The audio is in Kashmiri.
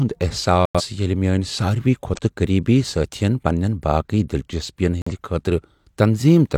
ہنٛد احساس ییٚلہ میٛٲنۍ سارۍوٕے کھۄتہٕ قریبی سٲتھی ین پنٛنٮ۪ن باقٕے دلچسپین ہٕنٛد خٲطرٕ تنظیم